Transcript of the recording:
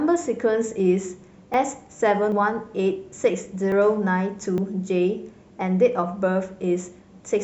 number sequence is S seven one eight six zero nine two J and date of birth is